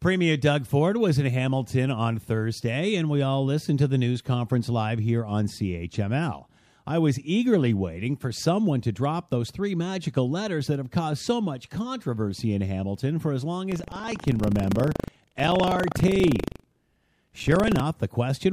Premier Doug Ford was in Hamilton on Thursday, and we all listened to the news conference live here on CHML. I was eagerly waiting for someone to drop those three magical letters that have caused so much controversy in Hamilton for as long as I can remember LRT. Sure enough, the question